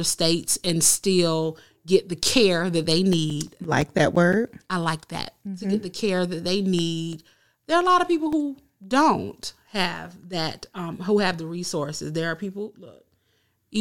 states and still get the care that they need. Like that word? I like that. Mm-hmm. To get mm-hmm. the care that they need. There are a lot of people who don't have that, um, who have the resources. There are people, look,